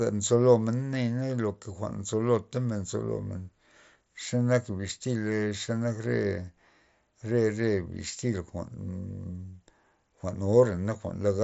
nzolon naya lo kuan jwa'n ta nzo lota men nzo lomen xe nak bixtila xenak re re- re bixtya jwa'n jwa'n ora